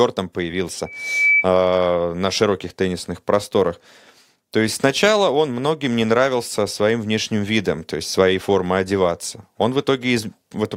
появился э, на широких теннисных просторах. То есть сначала он многим не нравился своим внешним видом, то есть своей формой одеваться. Он в итоге из... вот